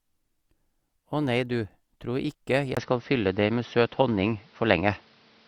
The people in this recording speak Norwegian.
Åh nei du , tro ikke jeg skal fylle deg med søt honning for lenge.